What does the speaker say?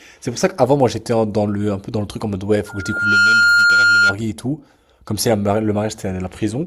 C'est pour ça qu'avant, moi, j'étais en- dans le, un peu dans le truc en mode, ouais, faut que je découvre le monde vite avant de me marier et tout. Comme si la mari- le mariage, c'était la prison.